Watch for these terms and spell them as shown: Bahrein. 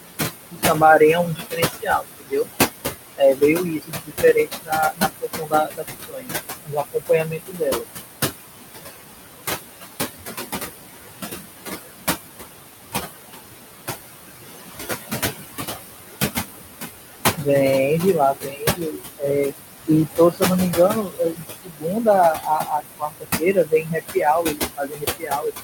na Bahrein é um diferencial, entendeu? É, veio isso de diferente na, na porção da, da picanha, no acompanhamento dela. Vende, lá vende. eu- é, e tô, se eu não me engano, é, de segunda a, a- quarta-feira vem happy hour, eles fazem happy hour e promoções